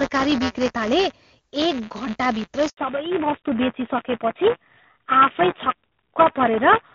तरकारी विक्रेताले एक घन्टाभित्रै सबै बस्तु बेचिसकेपछि आफै छक्क परेर